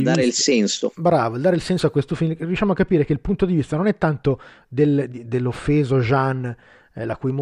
vista... dare il senso. Bravo, dare il senso a questo film. Riusciamo a capire che il punto di vista non è tanto del, dell'offeso Jean, eh, la cui